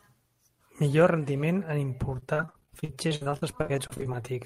Millor rendiment en importar fitxers d'altres paquets ofimàtics.